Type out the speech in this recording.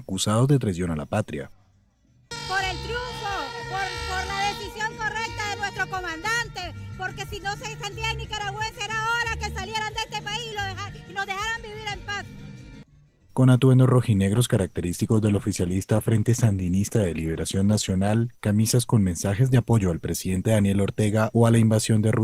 acusados de traición a la patria. Por el triunfo, por, la decisión correcta de nuestro comandante, porque si no se saldría el nicaragüense era hora que con atuendos rojinegros característicos del oficialista Frente Sandinista de Liberación Nacional, camisas con mensajes de apoyo al presidente Daniel Ortega o a la invasión de